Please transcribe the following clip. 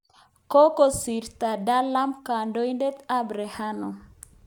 Kokosirto Dhlakama kandoindet ab RENAMO